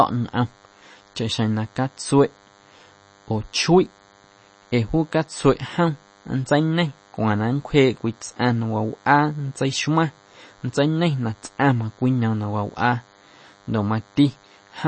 nꞌom chaꞌxjeⁿ na catsueꞌ oo chuiꞌ ee juu catsueꞌ jom nntseiñe cwaaⁿ na nncwjeeꞌ cwii tsꞌaⁿ na wawꞌaa nntseixmaⁿ, nntseineiⁿ na tsꞌaⁿ macweꞌñoom na wawꞌaa ndoꞌ mati